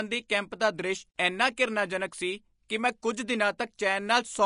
camp ਦਾ ਦ੍ਰਿਸ਼ ਇੰਨਾ ਘਿਰਨਾਜਨਕ ਸੀ ਕਿ ਮੈਂ ਕੁੱਝ ਦਿਨਾਂ ਤੱਕ ਚੈਨ ਨਾਲ ਸੌਂ